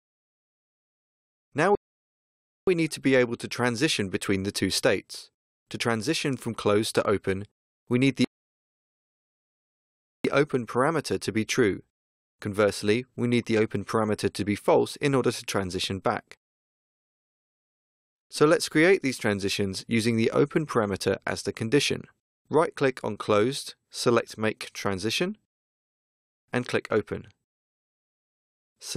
Now we need to be able to transition between the two states. To transition from closed to open, we need the open parameter to be true. Conversely, we need the open parameter to be false in order to transition back. So let's create these transitions using the open parameter as the condition. Right click on Closed, select Make Transition, and click Open.